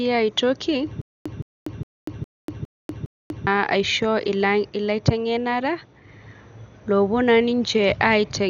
aitoki aishoo laitengenak lopuo naa ninche aitengen